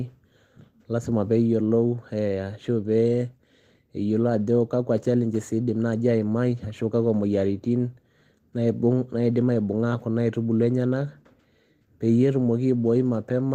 lazima peeyiolou ashu pee eyiolo ajo kakua challenges iidim naaji aimai ashu kakua moyiaritin naibung' naidim aibung'a kuna aitubulu enyenak peyie etumoki aiboi mapema,